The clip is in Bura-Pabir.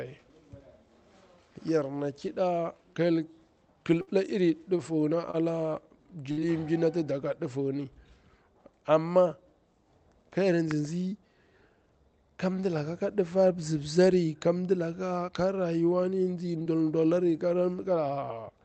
yarna ƙida ka hyel ƙilbila iri diffu yini ala jili mjinati daka diffu yini, amma ka yar tsitsi ka mdilaka ka diffa bzibzari kam mdilaka ka rayuwani nzi ndon dolari kara